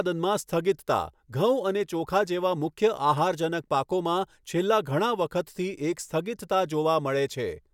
ઉત્પાદનમાં સ્થગિતતા ઘઉં અને ચોખા જેવા મુખ્ય આહારજનક પાકોમાં છેલ્લા ઘણા વખતથી એક સ્થગિતતા જોવા મળે છે.